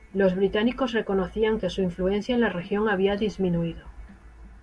los británicos reconocían que su influencia en la región había disminuido.